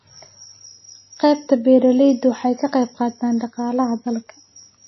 Qaybta beeralaydu waxay ka qayb qaataan dhaqaalaha dalka.